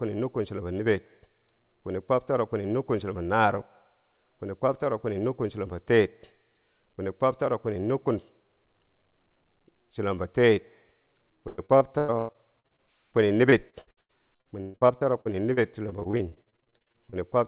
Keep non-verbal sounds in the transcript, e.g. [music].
kwini nukkun chulombo niber, kwini kwob toro kwini nukkun chulombo narub, kwini kwob toro kwini nukkun chulombo teer, kwini kwob toro kwini nukkun chulombo teer, kwini kwob toro [noise] kwini niber, kwini kwob toro kwini niber chulombo win, kwini kwob